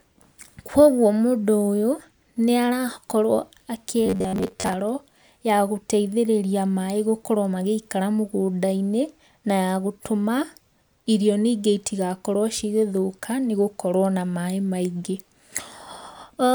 Kũogwo mũndũ ũyũ nĩ arakoro akĩenja mĩtaro ya gũteĩthĩrĩria maĩ gũkorwo magĩikara mũgũnda inĩ, na ya gũtũma irio nĩnge ĩtĩgakorwo cigethũka nĩ gũkorwo na maĩ maĩngĩ[ũm].